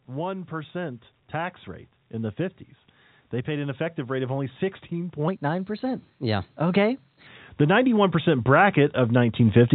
91% tax rate in the 50s, they paid an effective rate of only 16.9%. Yeah. Okay. The 91% bracket of 1950 only